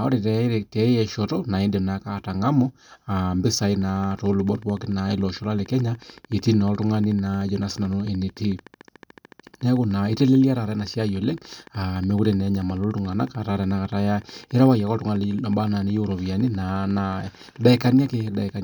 ore tiai shoto naa edim atangamu [mpisai naa too lubot pookin ele Osho lee Kenya etii naa oltung'ani naa enitii etelelia naa enasiai mekure enyamali iltung'ana etaa erewaki ake etii oltung'ani obaa enaa oletieu eropiani naa ildakani ake